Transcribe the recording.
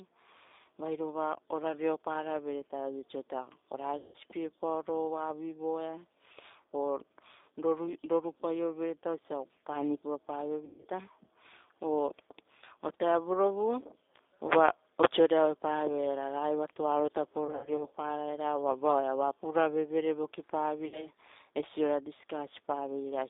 vairova ora reoparave reita osioita ora agesipiepaoro vavi voea, o rorupaiovere oiso osia pani agesipie purapavioveiraita o. otaevurovu ovutarovu, uva osiore aueparavere ra ragai vatuarotapo ora reoparaera varava oa puraverere vokipavira. Oisi ora discuspavereve reoreopavareve, oiso